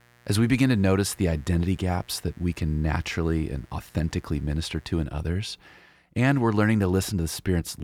As we begin to notice the identity gaps that we can naturally and authentically minister to in others, and we're learning to listen to the Spirit's